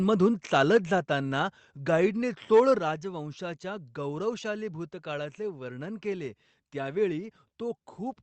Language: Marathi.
चालत जाताना गाईडने चोळ राजवंशाच्या गौरवशाली भूतकाळाचे वर्णन केले त्यावेळी तो खूप